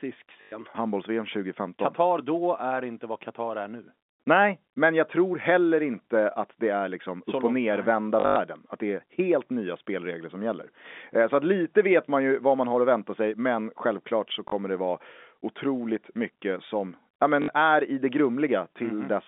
scen. Handbolls-VM 2015. Qatar då är inte vad Qatar är nu. Nej, men jag tror heller inte att det är liksom upp och nervända världen. Att det är helt nya spelregler som gäller. Eh, så att lite vet man ju vad man har att vänta sig, men självklart så kommer det vara otroligt mycket som ja, men är i det grumliga till mm. dess